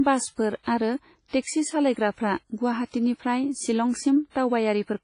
बासफोर आरो टेक्सि सालायग्राफ्रा गुवाहाटिनिफ्राय शिलंगसिम दावबायारिफोरखौ